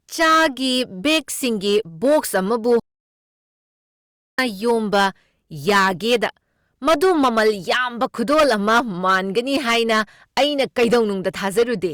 ꯆꯥꯒꯤ ꯕꯦꯒꯁꯤꯡꯒꯤ ꯕꯣꯛꯁ ꯑꯃꯕꯨ ꯌꯣꯝꯕ ꯌꯥꯒꯦꯗ ꯃꯗꯨ ꯃꯃꯜ ꯌꯥꯝꯕ ꯈꯨꯗꯣꯜ ꯑꯃ ꯃꯥꯟꯒꯅꯤ ꯍꯥꯏꯅ ꯑꯩꯅ ꯀꯩꯗꯧꯅꯨꯡꯗ ꯊꯥꯖꯔꯨꯗꯦ꯫